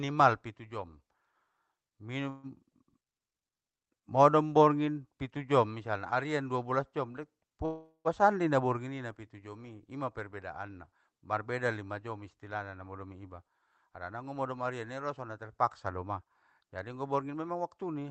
minimal pitu jom. Minum, modom borngin pitu jom misalna arian, duabolas jom lek puasan dei na borngini na pitu jomi, ima perbedaanna marbeda lima jom istilahna, na modomi iba harana anggo modom arian ia, ro songon naterpaksa doma. Jadi anggo borngin memang waktuni